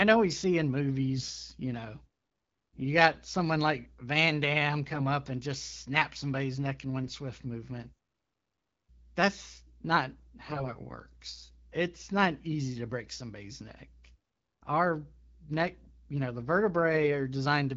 know we see in movies, you know, you got someone like Van Damme come up and just snap somebody's neck in one swift movement. That's not how it works it's not easy to break somebody's neck. Our neck, you know, the vertebrae are designed to